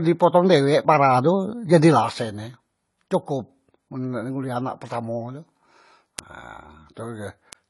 di potong dewek para tu jadi la sen e, cokop mun nak nguliah anak pertamo tu, ha tu